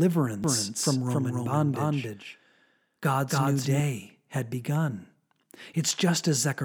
deliverance from Roman bondage. God's new day had begun. It's just as